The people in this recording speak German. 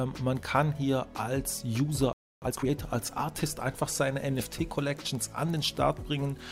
ähm, man kann hier als User, als Creator, als Artist einfach seine NFT-Collections an den Start bringen.